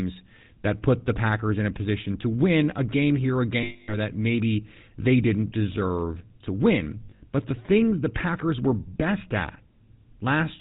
that put the Packers in a position to win a game here, a game that maybe they didn't deserve to win. But the things the Packers were best at last